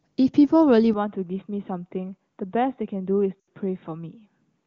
if people really want to give me something the best they can do is pray for me